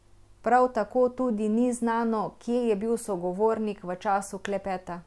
Prav tako tudi ni znano, kje je bil sogovornik v času klepeta.